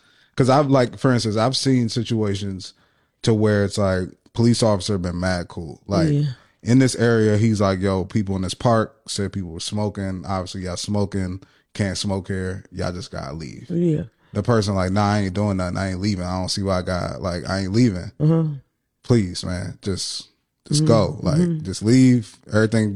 because I've like, for instance, I've seen situations to where it's like police officer been mad cool, like yeah in this area, he's like, yo, people in this park said people were smoking. Obviously, y'all smoking. Can't smoke here. Y'all just gotta leave. Yeah. The person like, nah, I ain't doing nothing. I ain't leaving. I don't see why I got like I ain't leaving. Uh-huh. Please, man, just just mm-hmm. go. Mm-hmm. Like, mm-hmm. just leave. Everything